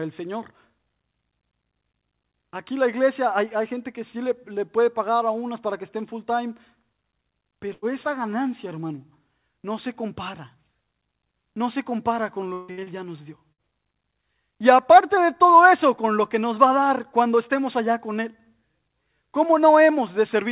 el Señor. Aquí la iglesia, hay, gente que sí le, le puede pagar a unas para que estén full time, pero esa ganancia, hermano, no se compara. No se compara con lo que Él ya nos dio. Y aparte de todo eso, con lo que nos va a dar cuando estemos allá con Él. ¿Cómo no hemos de servir